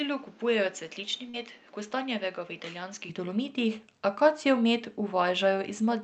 kupujejo cvetlični med, kostanjevega v italijanskih Dolomitih, akacijev med uvažajo iz